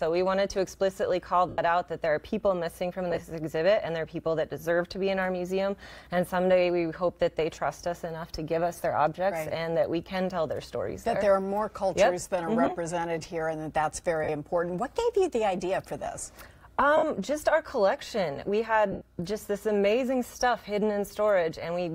so we wanted to explicitly call that out, that there are people missing from this exhibit, and there are people that deserve to be in our museum, and someday we hope that they trust us enough to give us their objects right. and that we can tell their stories That there, there are more cultures yep. than are mm -hmm. represented here, and that that's very important. What gave you the idea for this? Um, just our collection. We had just this amazing stuff hidden in storage, and we